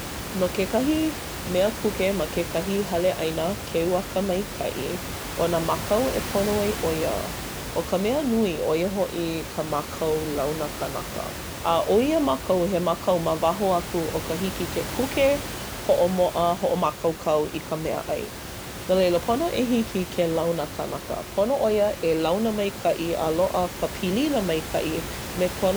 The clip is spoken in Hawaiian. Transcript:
No kekahi mea kuke ma kekahi hale ʻaina keu a ka maikaʻi ʻo nā mākau e pono ai ʻo ia ʻo ka mea nui ʻo ia hoʻi ka mākau launa kanaka. A ʻo ia mākau he mākau ma waho aku o ka hiki ke kuke hoʻomoʻa hoʻomākaukau i ka meaʻai. No leila, pono e hiki ke launa kanaka. Pono ʻo ia launa maikaʻi a loaʻa ka pilina maikaʻi me kona